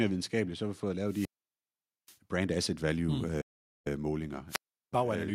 mere videnskabeligt, så har vi fået lavet brand asset value mm. øh, målinger. baganalyse.